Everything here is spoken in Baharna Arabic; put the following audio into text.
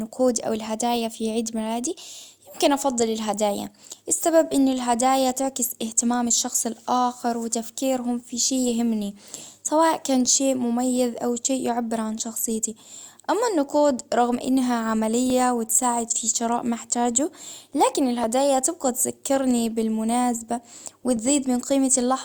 النقود أو الهدايا في عيد ميلادي ممكن أفضل الهدايا، السبب إن الهدايا تعطي إهتمام بالشخص الأخر، وتفكيرهم في شي يهمني سواء كان شي مميز أو شيء يعبر عن شخصيتي، أما النقود رغم إنها عملية وتساعد في شراء ما أحتاجة لكن الهدايا تفقد فكرني بالمناسبة، وتزيد من قيمة